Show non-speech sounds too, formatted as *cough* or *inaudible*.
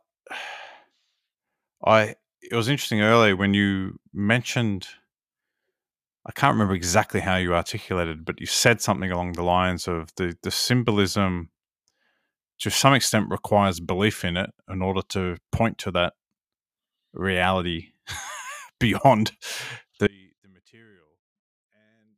I, it was interesting earlier when you mentioned. I can't remember exactly how you articulated, but you said something along the lines of the the symbolism to some extent requires belief in it in order to point to that reality *laughs* beyond